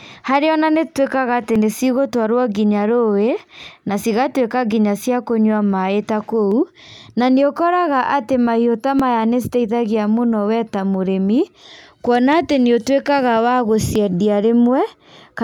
harĩa ona nĩitũĩkaga atĩ nĩcigũtwarwo nginya rũĩ, na cigatuĩka nginya cia kũnyua maĩ ta kũu, na nĩũkoraga atĩ mahiũ ta maya nĩ citeithagia mũno we ta mũrĩmi, kuona atĩ nĩũtuĩkaga wa gũciendia rĩmwe,